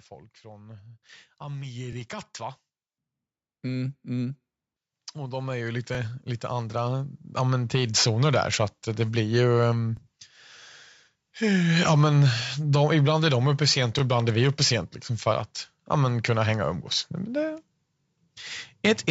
folk från Amerikat. va? Mm, mm. Och de är ju lite, lite andra ja, men tidszoner där så att det blir ju ehm, Ja, men de, ibland är de uppe sent och ibland är vi uppe sent liksom för att ja, men kunna hänga och umgås. Men det, it